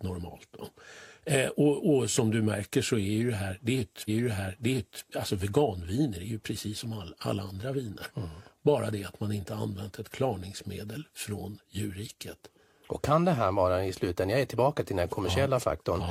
normalt. Då. Eh, och, och, som du märker så är ju det här, det är ett, alltså veganviner är ju precis som all, alla andra viner. Mm. Bara det att man inte använt ett klarningsmedel från djurriket. Och kan det här vara i slutändan, jag är tillbaka till den kommersiella ja. faktorn, ja.